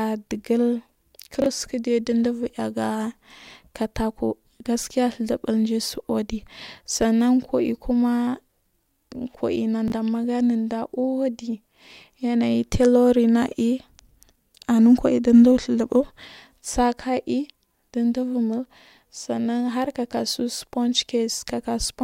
ɗigul kirsikuɗe ɗiɗubur iaw ɗikataku gaskiya ɗluu burji su uɗisannan kwai kuma, kwal managanuɗa uɗi yanayi teloring ai anu kwai ɗu ɗiɗa ɗhuzubu saka i ɗinɗubur mul sannan hari. Aka sponch case